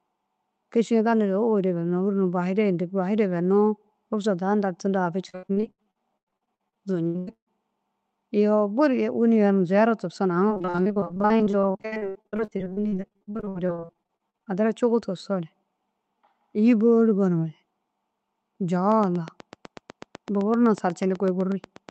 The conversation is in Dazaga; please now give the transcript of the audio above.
kiši gali ru uwure bênnoo « hûruma bahire » yintigi. Bahire bênnoo humusa daha ntacindoo hakintu curukunni zuñindig iyoo bur wînii yenim ziyara tigisoo aũ bami koo baãyi njoo na kee duroru tunum wînii buru uwirenoo addi ra cuwu tigisoo na îyi bôli gonumere walla bôbor na sarcindig kôi gurdu.